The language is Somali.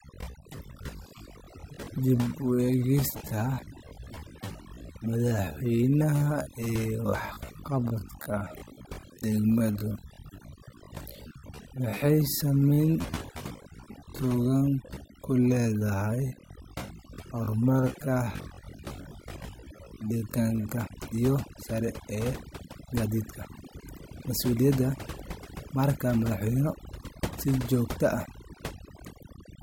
Dib u eegista madaxweynaha ee waxqabadka degmadu waxay saameyn togan ku leedahay horumarka deegaanka iyo sare u qaadidda mas’uuliyadda. Marka madaxweynuhu si joogto ah